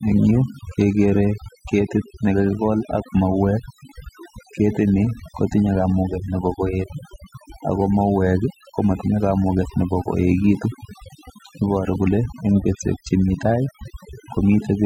En yuh kegere ketit nekakikol ak mauek, ketini kotinye kamuget Nebo koet i,ak KO mauwek komotinye kamauuget nebo koekitun. Iboiru kole en betusiek chemitai, mi